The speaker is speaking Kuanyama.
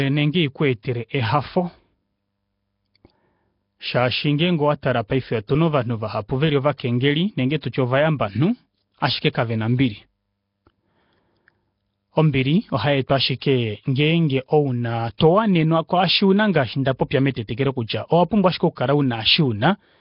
nenge ikweetele ehafo, shaashi ngeenge owa tale paife otuna ovanhu vahapu veli ovakengeli nenge tutye ovayambamhu ashike kavena ombili. Ombili ohayeetwa ashike ngeenge ouna towanenwa kwaasho una ngaashi ndapopya metetekelo kutya owa pumbwa ashike oku kala una sho una